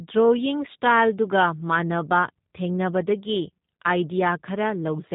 Drawing ꯁ꯭ꯇꯥꯏꯜꯗꯨꯒ ꯃꯥꯟꯅꯕ ꯊꯦꯡꯅꯕꯗꯒꯤ ꯑꯥꯏꯗꯤꯌꯥ ꯈꯔ ꯂꯧꯖꯩ꯫